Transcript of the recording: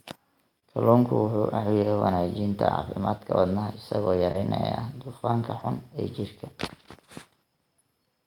Kalluunku wuxuu caawiyaa wanaajinta caafimaadka wadnaha isagoo yareynaya dufanka xun ee jirka.